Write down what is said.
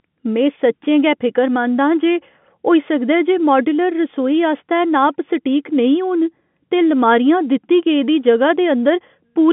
में सच्चें गै फिकरमंद आं जे होई सकदा ऐ जे माड्यूलर रसोई आस्तै नाप सटीक नेईं होन, ते लमारियां दित्ती गेदी जगह दे अंदर पूरी